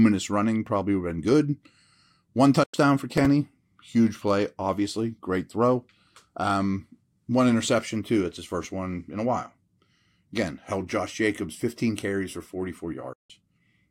running probably would have been good. One touchdown for Kenny. Huge play, obviously. Great throw. Um, one interception, too. It's his first one in a while. Again, held Josh Jacobs 15 carries for 44 yards.